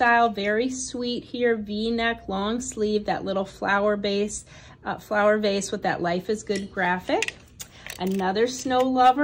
style, very sweet here, V-neck, long sleeve, that little flower base, uh, flower vase with that Life is Good graphic. Another snow lover